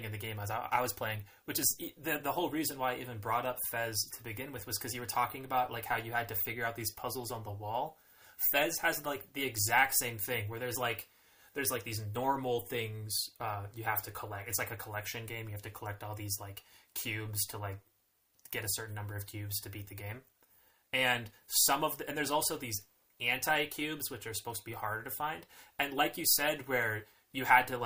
and the game I was, I was playing, which is e- the the whole reason why I even brought up Fez to begin with was because you were talking about like how you had to figure out these puzzles on the wall. Fez has like the exact same thing where there's like there's like these normal things uh, you have to collect. It's like a collection game. You have to collect all these like cubes to like get a certain number of cubes to beat the game. and some of the, and there's also these anti cubes which are supposed to be harder to find. And like you said, where you had to